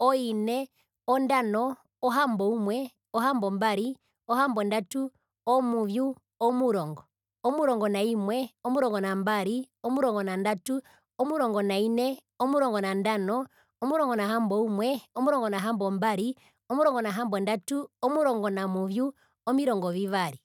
Oine. Ondano. Ohamboumwe. Ohambombari. Ohambondatu. Omuvyu. Omurongo. Omurongo naimwe. Omurongo nambari, omurongo nandatu. Omurongo naine. Omurongo nandano. Omurongo nahamboumwe, omurongo nahambombari. Omurongo nahambondatu. Omurongo namuvyu. Omirongo vivari.